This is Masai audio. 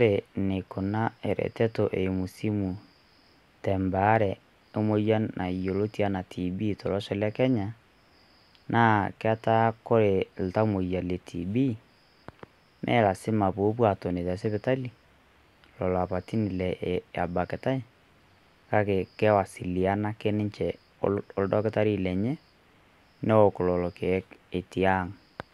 neikunaa ereteto eimu simuii te baare emoyian naiyioloti anaa TB tolosho le kenya, naa ketaa kore ltamoyia le TB mee lasima poopo eton te sipitali lolo apatin abakitai kaki kewasiliana ake ninchee oldaktari lenye neook lolo lkiek otii ang'.